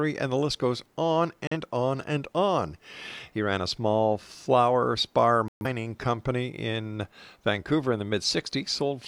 and the list goes on and on and on. He ran a small fluorspar mining company in Vancouver in the mid 60s, sold